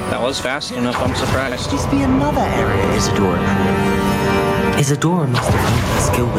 That was fast enough, I'm surprised. Must be another area, Isadora. Isadora must have learned her skill